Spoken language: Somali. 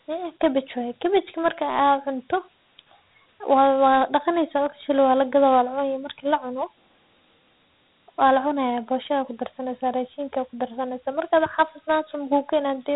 eex cabbage waye cabbage marka aa cunto, wa wadaqaneysa , walagadaa , walacuna, marki lacuno, walacunaya bosha aya kudareysa, rashinka kudarsaneysa, marka wax cafimad dara so makukenay